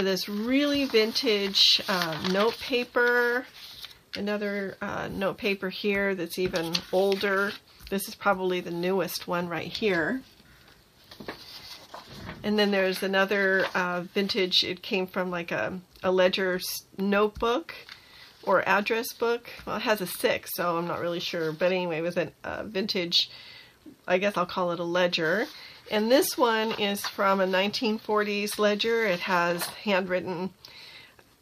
of this really vintage uh, um, note paper. Another uh, note paper here that's even older. This is probably the newest one right here. And then there's another uh, vintage, it came from like a, a ledger notebook or address book. Well, it has a six, so I'm not really sure. But anyway, it was a uh, vintage, I guess I'll call it a ledger. And this one is from a 1940s ledger. It has handwritten